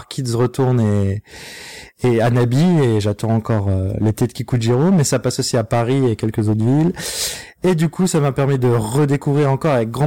Kids Retourne et, et Anabi, et j'attends encore l'été de Kikujiro, mais ça passe aussi à Paris et quelques autres villes. Et du coup, ça m'a permis de redécouvrir encore avec grand